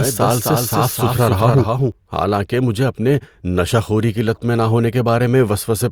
دس سال سے صاف ستھرا رہا ہوں حالانکہ مجھے اپنے نشہ خوری کی لت میں نہ ہونے کے بارے میں وسوسے